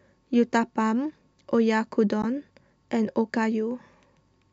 Uthapam Oyakodon and Okayu